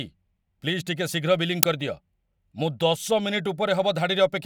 Please ଟିକେ ଶୀଘ୍ର billing କରିଦିଅ! ମୁଁ ୧୦ ମିନିଟ୍ ଉପରେ ହବ ଧାଡ଼ିରେ ଅପେକ୍ଷା